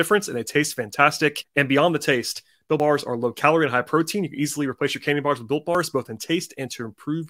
difference, and they taste fantastic. And beyond the taste, Built Bars are low calorie and high protein. You can easily replace your candy bars with Built Bars, both in taste and to improve